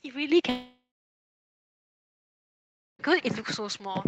it really can because it looks so small